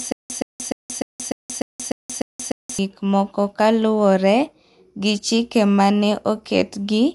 gik moko kaluwore gi chike ma ne oket gi